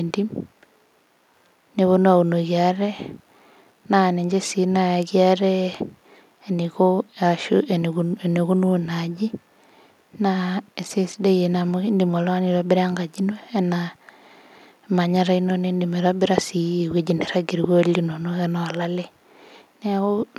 tentim neponu aitobiraki ate na ninche naliki aatenenikunu inaaji amu indim aitobira enkaji ino nindim aitobira enkaji nairagir irkuon linono anaa olalae neaku